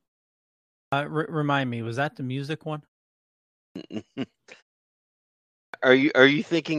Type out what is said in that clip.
uh, r- remind me, was that the music one? are you are you thinking